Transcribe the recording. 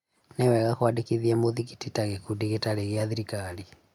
Nĩ wega kuandikĩthĩa muthĩgiti ta gikundi gitarĩ Gia thirikari.